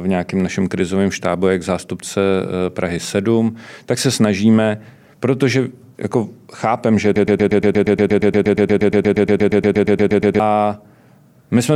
v nějakém našem krizovém štábu, jak zástupce eh, Prahy 7, tak se snažíme, protože jako chápem, že je to A my jsme